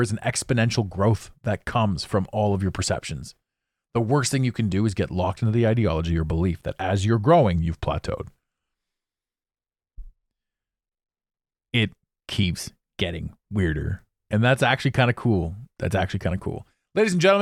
is an exponential growth that comes from all of your perceptions. The worst thing you can do is get locked into the ideology or belief that as you're growing, you've plateaued. It keeps getting weirder. And that's actually kind of cool. That's actually kind of cool. Ladies and gentlemen,